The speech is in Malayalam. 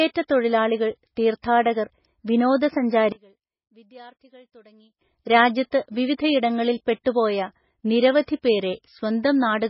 കുടിയേറ്റതൊഴിലാളികള്‍, തീര്ത്ഥാടകര്‍, വിനോദസഞ്ചാരികള്‍, വിദ്യാര്ത്ഥികള്‍ തുടങ്ങി രാജ്യത്ത് വിവിധയിടങ്ങളില്‍ പെട്ടുപോയ നിരവധി പേരെ സ്വന്തം